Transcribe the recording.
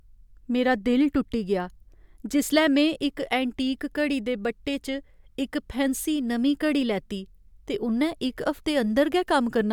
मेरा दिल टुट्टी गेआ जिसलै में इक एंटीक घड़ी दे बट्टे च इक फैंसी नमीं घड़ी लैती ते उ'न्नै इक हफ्ते अंदर गै कम्म करना